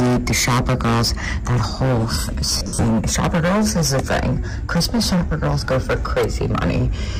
the Shopper Girls. That whole thing. Shopper Girls is a thing. Christmas Shopper Girls go for crazy money.